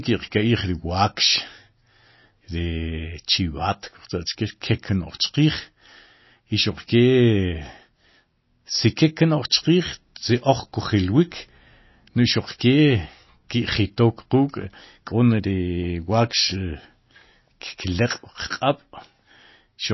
ki'qka'yij ri waakx ri chib'aat kuj cha'chke' ke kno'j chqiij, i xuq kee i si kel kno'j chqiij si oj ku jilwiik no'j xu kee ki'jitook quuk, k'oneri waakx kleq'wu qq'ab' xuq